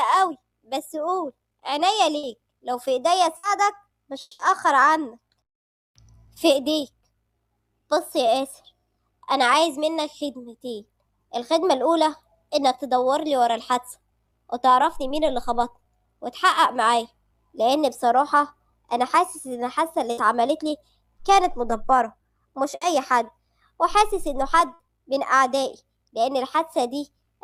قوي بس قول عينيا ليك لو في ايديا ساعدك مش هتأخر عنك في ايديك بص يا آسر أنا عايز منك خدمتين الخدمة الأولى إنك تدور لي ورا الحادثة وتعرفني مين اللي خبطني وتحقق معايا لأن بصراحة أنا حاسس إن الحادثة اللي اتعملت لي كانت مدبرة مش أي حد وحاسس إنه حد من أعدائي لأن الحادثة دي